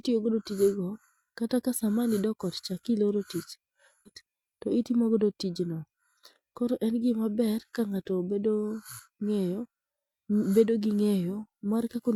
itiyo godo tije go, kata ka sama ang' idok ot cha kiloro tich ot to itiyo godo tijno. Koro en gima ber ka ng'ato bedo ng'eyo bedo gi ng'eyo kaka